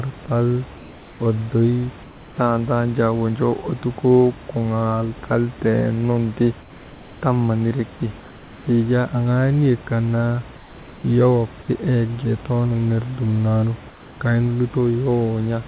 ottukoo kuŋaal tal teen nun ti tamma nirek ti. Tii jaa aŋaa niyek kan naa yowok ti eyek jee too nun ner dumnan. Kaynu